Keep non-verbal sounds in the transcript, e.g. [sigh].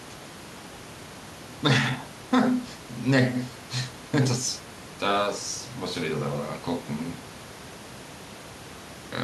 [laughs] nee, das, das musst du dir selber angucken.